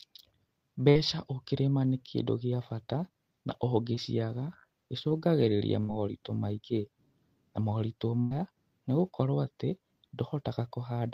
Mbeca ũkĩrĩma nĩ kĩndũ gĩa bata, na ũngĩciaga, cicũngagĩrĩria moritũ maingĩ. Na moitũ maya nĩ gũkorwo atĩ, ndũhotaga kũhanda